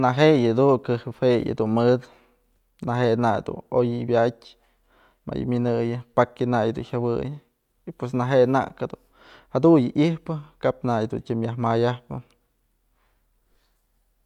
najeyë dun këj jue yëdun mëd naje'e nak dun oy wa'atyë mayë mineyën pakya nak yëdun jawey pues naje nak jedun jadyë ijpë kap nak dun tyëm yaj mayajpë.